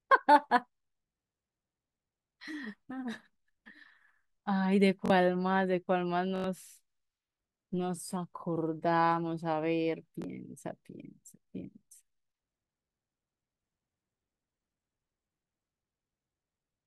ma. Ay, ¿de cuál más? ¿De cuál más nos, nos acordamos? A ver, piensa, piensa, piensa.